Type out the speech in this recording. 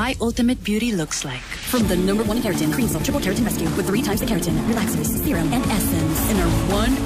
my ultimate beauty looks like. From the number one in keratin, Cream Silk Triple Keratin Rescue. With three times the keratin, relaxers, serum, and essence in our one